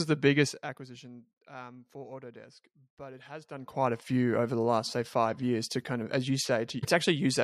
is the biggest acquisition um, for Autodesk, but it has done quite a few over the last, say, five years to kind of, as you say, to, it's actually used